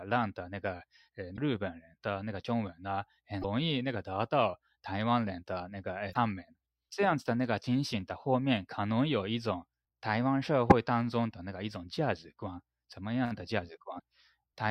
烂的那个，呃，日本人的那个中文呢，很容易那个得到台湾人的那个诶赞美。这样子的那个情醒的后面，可能有一种台湾社会当中的那个一种价值观，怎么样的价值观台